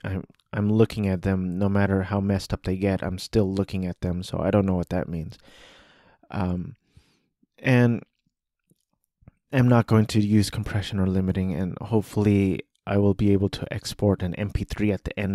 I'm, I'm looking at them no matter how messed up they get. I'm still looking at them, so I don't know what that means. Um, and I'm not going to use compression or limiting, and hopefully, I will be able to export an MP3 at the end